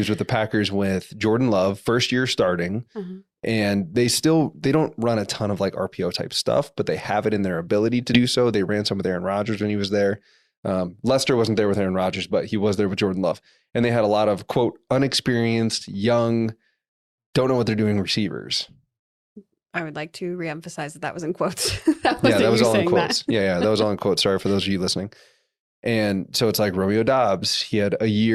was with the Packers with Jordan Love, first year starting, uh-huh. and they still they don't run a ton of like RPO type stuff, but they have it in their ability to do so. They ran some with Aaron Rodgers when he was there. Um, Lester wasn't there with Aaron Rodgers, but he was there with Jordan Love, and they had a lot of quote unexperienced, young, don't know what they're doing receivers I would like to reemphasize that that was in quotes. that yeah, that was all in quotes. yeah, yeah, that was all in quotes. Sorry for those of you listening. And so it's like Romeo Doubs. He had a